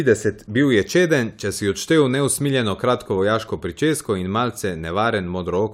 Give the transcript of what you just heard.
trideset, bil je čeden, če si odštel neusmiljeno kratko vojaško pričesko, in malce nevaren modrook